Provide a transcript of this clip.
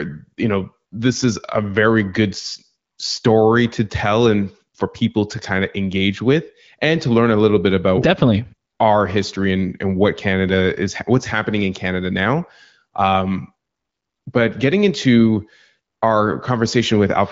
you know this is a very good s- story to tell and for people to kind of engage with and to learn a little bit about definitely our history and, and what Canada is what's happening in Canada now um, but getting into our conversation with Alfred